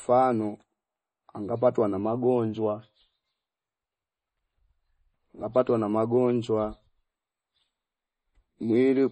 mfano anga patwa na magonjwa, mwili